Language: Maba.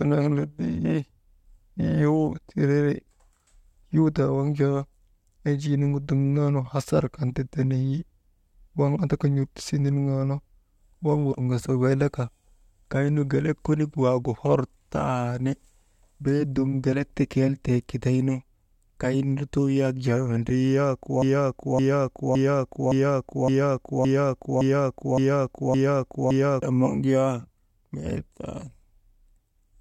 «hesitation» yuu tireri yuudaa waŋ jaa enjii nu dumnaanu hasar kan ta teneyi, waŋ andaka n̰ortisii niniŋaanu waŋ wurŋasa weeleka kaynu gelek konik waagu hor taani beedum gelek ti keltee kidaynu kay lutoo yak jaa windrii naŋ jaa